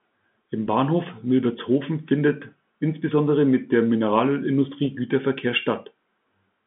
Im Bahnhof Milbertshofen findet insbesondere mit der Mineralölindustrie Güterverkehr statt.